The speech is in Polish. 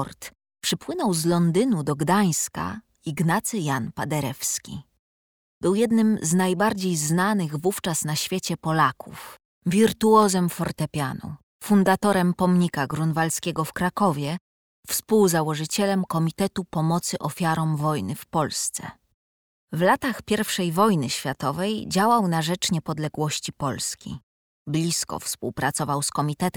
przypłynął z Londynu do Gdańska Ignacy Jan Paderewski. Był jednym z najbardziej znanych wówczas na świecie Polaków, wirtuozem fortepianu, fundatorem pomnika grunwaldzkiego w Krakowie, współzałożycielem Komitetu Pomocy Ofiarom Wojny w Polsce. W latach I wojny światowej działał na rzecz niepodległości Polski. Blisko współpracował z Komitetem